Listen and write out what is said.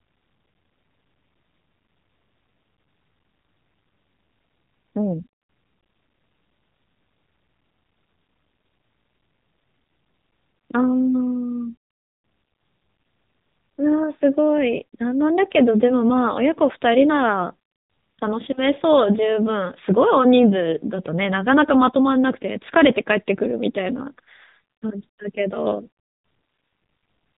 うんああ、うわー、すごい。弾丸だけど、でもまあ、親子二人なら楽しめそう、十分。すごい大人数だとね、なかなかまとまんなくて、疲れて帰ってくるみたいな感じだけど。